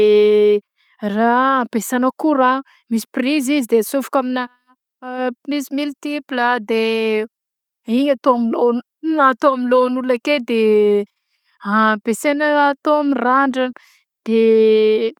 de raha ampesanao courant misy prizy izy de atsofoka aminà prizy miltipla de igny atao amy lo- atao amy lohagn'olona ake io de ampesaina atao am'randragna de